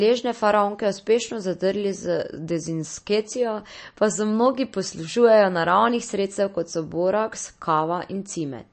nadležne faraonke uspešno zatrli z dezinskecijo, pa se mnogi poslužujejo naravnih sredstev, kot so boraks, kava in cimet.